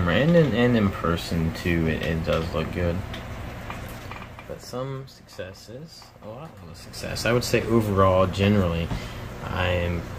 and in, and in person too it, it does look good but some successes, a lot of success. I would say overall, generally, I am